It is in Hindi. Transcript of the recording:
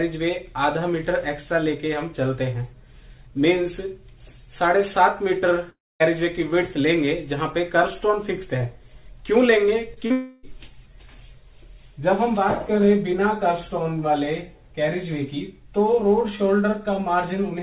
वे आधा मीटर एक्स्ट्रा लेके हम चलते हैं मीन्स साढ़े सात मीटर वे की विड्थ लेंगे जहां पे कर्व स्टोन फिक्स्ड है क्यों लेंगे क्योंकि जब हम बात करें बिना कर्व स्टोन वाले वे की तो रोड शोल्डर का मार्जिन उन्हें